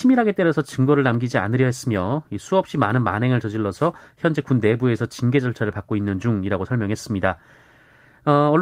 치밀하게 때려서 증거를 남기지 않으려 했으며 이 수없이 많은 만행을 저질러서 현재 군 내부에서 징계 절차를 받고 있는 중이라고 설명했습니다. 어,